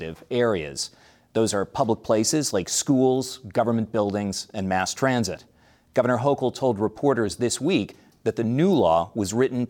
areas. Those are public places like schools, government buildings, and mass transit. Governor Hochul told reporters this week that the new law was written